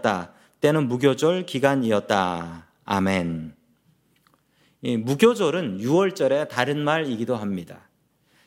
하였다. 때는 무교절 기간이었다. 아멘. 무교절은 6월절의 다른 말이기도 합니다.